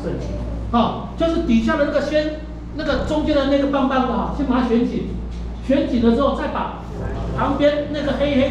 是，好，就是底下的那个先，那个中间的那个棒棒的先把它旋紧，旋紧了之后再把旁边那个黑黑